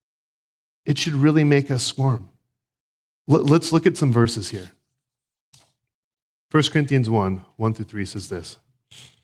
It should really make us squirm. Let's look at some verses here. 1 Corinthians 1 1 through 3 says this.